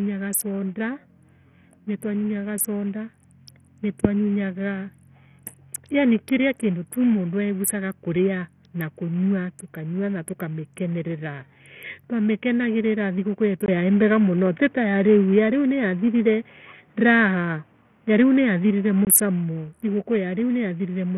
sonda. nitwanyunyaga sonda nitwanyunyaga. Yani kiria mundu Egucaga kuria na kunywa tukaria na tukanywa na kumi kenerera. Twamikenagirira thiguku yetu yaii mbega muno titayariu ya ya riu niyathirire rabaa ya riu niyathirire mucamo thiguku ya riu niyathirire